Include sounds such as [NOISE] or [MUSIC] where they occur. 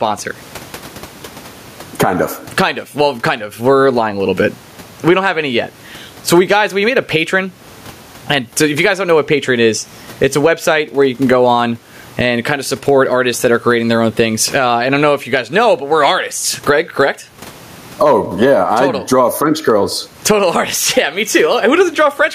sponsor. Kind of. Kind of. Well, kind of. We're lying a little bit. We don't have any yet. So we guys, we made a Patreon, and so if you guys don't know what Patreon is, it's a website where you can go on and kind of support artists that are creating their own things. Uh, and I don't know if you guys know, but we're artists, Greg. Correct? Oh yeah, Total. I draw French girls. Total [LAUGHS] artist. Yeah, me too. Oh, who doesn't draw French